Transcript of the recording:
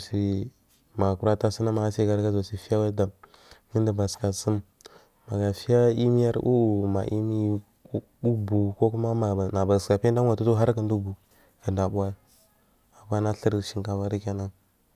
si magu kura tasuna suguri safiyaɗan undugu basuka sum mapufya yimi ar wukhu mu ubu kokuma nagu basuka fiyada awatutulkul harkuda ubu kuda ubow abana thur shunkafari kina